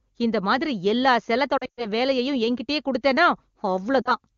இந்த மாதிரி எல்லா செல தொடைக்கிற வேலையையும் என்கிட்டயே குடுத்தன்னா, அவ்ளோ தான்.